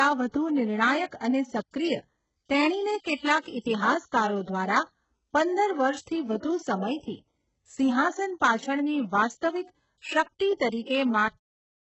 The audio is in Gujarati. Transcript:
વધુ નિર્ણાયક અને સક્રિય, તેણીને કેટલાક ઇતિહાસકારો દ્વારા પંદર વર્ષથી વધુ સમયથી સિંહાસન પાછળની વાસ્તવિક શક્તિ તરીકે